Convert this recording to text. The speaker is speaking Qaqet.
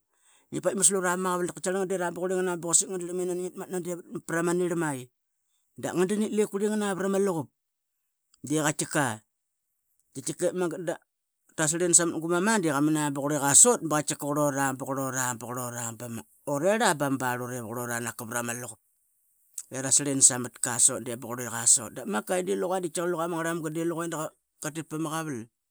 dap quasik ngia dram i nani ngitmatna de varama nir mai dap ngandan ip lep qurengan varama luqup daqatikep mangat draslrin sama gumama di qa mana ba quli qa sot ba qrlora ba qrlora ba qrlora ba urerla ba ma barlut i qrlora pra ma luqup i ra srlin samat qa set di ba qurli qa sot. Da makai di luqup i ras srlin samat qa set di ba qurli qa sot. Da makai di luqoi ma ngarlmanga di lu qa di da qa tit pama aval